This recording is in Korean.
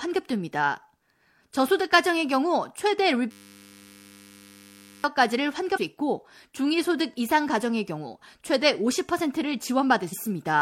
환급됩니다. 저소득 가정의 경우 최대 리베이트 14,000달러까지를 환급받을 수 있고 중위소득 이상 가정의 경우 최대 50%를 지원받을 있습니다.